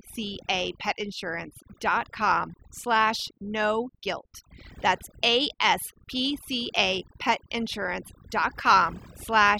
aspcapetinsurance.com slash no guilt. That's aspcapetinsurance.com slash